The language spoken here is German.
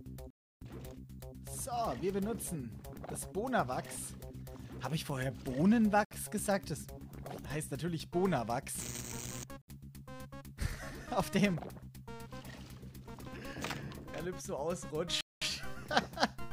wir benutzen das Bonawachs. Habe ich vorher Bohnenwachs gesagt? Das heißt natürlich Bonawachs. Auf dem Kalypso ausrutscht.